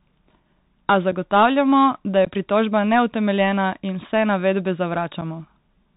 A zagotavljamo, da je pritožba neutemeljena, in vse navedbe zavračamo.